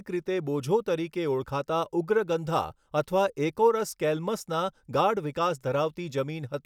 રીતે બોઝો તરીકે ઓળખાતા ઉગ્રગંધા અથવા એકોરસ કેલ્મસના ગાઢ વિકાસ ધરાવતી જમીન હતી.